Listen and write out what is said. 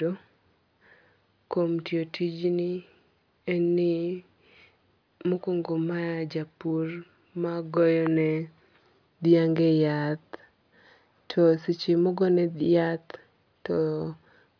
kuom tiyo tijni en ni mokwongo ma japur magoyo ne dhiange yath. To seche mogo ne yath to